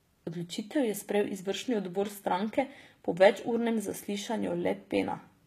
Odločitev je sprejel izvršni odbor stranke po večurnem zaslišanju Le Pena.